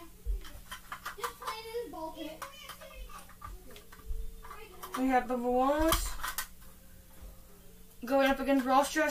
We have Bubba Wallace going up against Ross